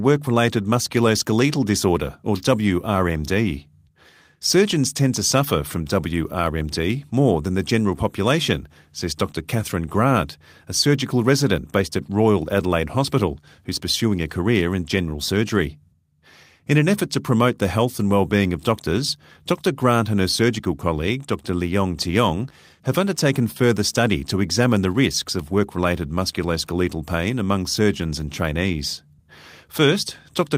work related musculoskeletal disorder, or WRMD. Surgeons tend to suffer from WRMD more than the general population, says Dr. Catherine Grant, a surgical resident based at Royal Adelaide Hospital who's pursuing a career in general surgery. In an effort to promote the health and well-being of doctors, Dr. Grant and her surgical colleague, Dr. Liong Tiong, have undertaken further study to examine the risks of work-related musculoskeletal pain among surgeons and trainees. First, Dr.